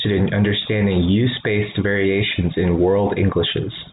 in understanding 'use' based variations in World Englishes.